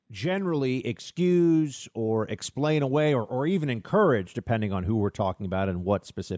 generally excuse or explain away or, or even encourage, depending on who we're talking about and what specific